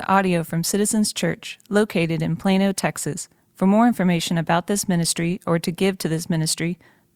audio from Citizens Church, located in Plano, Texas. For more information about this ministry or to give to this ministry,